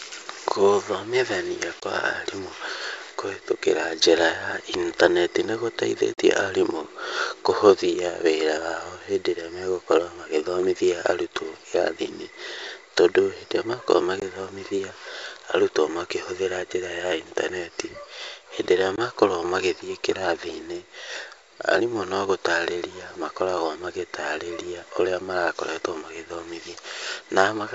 Gũthomithania kwa arimũ kũhĩtũkĩra njĩra ya intaneti nĩgũteithĩtie arimũ kũhũthia wĩra wao hĩndĩ ĩrĩa megũkorwo magĩthomithia arutwo irathi-inĩ, tondũ hĩndĩ ĩrĩa makorwo magĩthomithia arutwo makĩhũthĩra njĩra ya intaneti, hĩndĩ ĩrĩa makorwo magĩthiĩ kĩrathi-inĩ, arimũ no gũtarĩria makoragwo magĩtarĩria ũrĩa marakoretwo magĩthomithia, na